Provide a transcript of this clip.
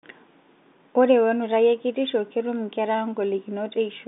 Ore wenutai ekitisho, ketum nkera ngolikinot eishoi